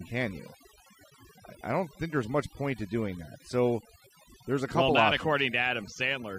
can you? I, I don't think there's much point to doing that. So there's a couple. Well, not options. according to Adam Sandler,